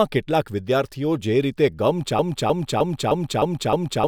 કેટલાક વિદ્યાર્થીઓ જે રીતે ગમ ચાવે